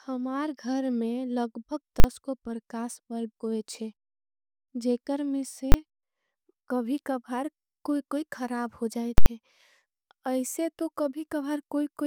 हमार घर में लगबख दस को परकास बल्ब होये छे जेकर। में से कभी कभार कोई कोई खराब हो जाये छे ऐसे तो। कभी कभार कोई कोई